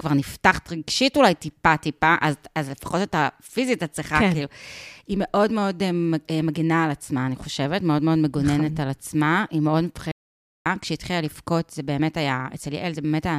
כבר נפתחת רגשית אולי טיפה-טיפה, אז, אז לפחות את הפיזית את צריכה, כן. כאילו. היא מאוד מאוד אה, מגינה אה, על עצמה, אני חושבת, מאוד מאוד מגוננת נכון. על עצמה, היא מאוד מפחדת כשהתחילה לבכות, זה באמת היה, אצל יעל זה באמת היה